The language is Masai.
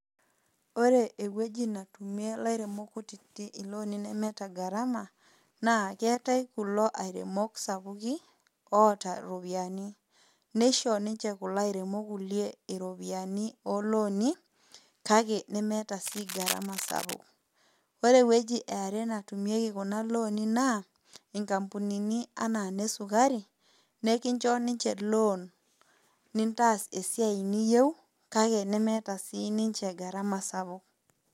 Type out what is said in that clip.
Ore ewueji natumie ilairemok kutitik ilooni nemeeta garama naa keetae kulo airemok sapukin oota iropiyiani , nisho ninche kulo kulie airemok iropiyiani olooni kake nemeeta sii garama sapuk . Ore ewueji eare natumieki kuna looni naa inkampunini anaa inesukari nekincho ninche loan nintaas esiai niyieu kake nemeeta siniche garama sapuk .